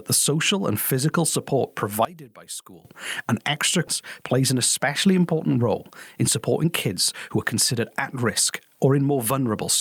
the social and physical support provided by school and extracurricular plays an especially important role in supporting kids who are considered at risk or in more vulnerable